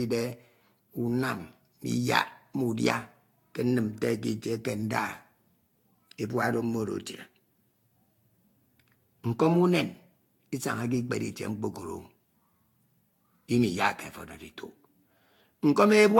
unam me iyak me udia ke nnim nte ketie eke ndaha ebuaoro mmodo etie nkom unem isañake ikpere itie mkpokro o, imiyakke ofo edi edituk nkọm ebua